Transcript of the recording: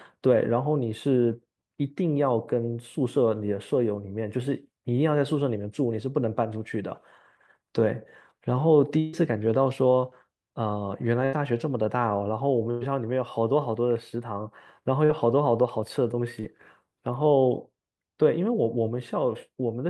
对，然后你是一定要跟宿舍你的舍友里面，就是你一定要在宿舍里面住，你是不能搬出去的。对，然后第一次感觉到说，呃，原来大学这么的大哦，然后我们学校里面有好多好多的食堂，然后有好多好多好吃的东西，然后对，因为我我们校我们的